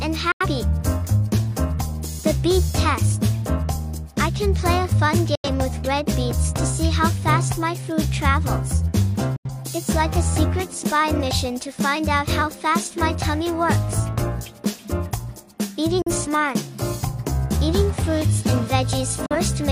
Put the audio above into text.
and happy. The beet test can play a fun game with red beads to see how fast my food travels. It's like a secret spy mission to find out how fast my tummy works. Eating smart. Eating fruits and veggies first